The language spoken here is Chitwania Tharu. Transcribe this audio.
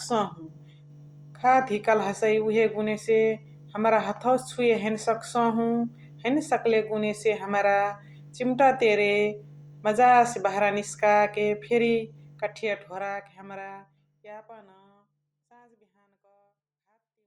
सकसाहु । खा धिकल हसइ उहे गुनेसे हठवसे छुए हैने सकसाहु । हैने सकले गुनेसे हमरा चिमुटा तेरे मजासे बहरा निसकाके फेरी कठिया ढोराके हमरा यापन साझ बिहानक भात